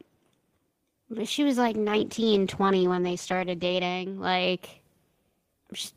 She was like 19, 20 when they started dating. Like, she's